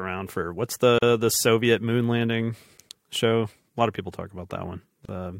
around for what's the the Soviet moon landing show? A lot of people talk about that one. Uh,